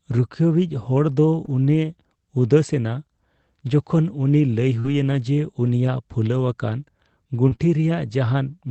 ᱨᱩᱠᱷᱟᱹᱭᱤᱤᱡ ᱦᱚᱲ ᱫᱚ ᱩᱱᱮ ᱩᱫᱟᱹᱥᱮᱱᱟ ᱡᱚᱠᱷᱚᱱ ᱩᱱᱤ ᱞᱟᱹᱭ ᱦᱩᱭᱮᱱᱟ ᱡᱮ ᱩᱱᱤᱭᱟᱜ ᱯᱷᱩᱞᱟᱹᱣ ᱟᱠᱟᱱ ᱜᱩᱱᱴᱷᱤ ᱨᱮᱭᱟᱜ ᱡᱟᱦᱟᱱ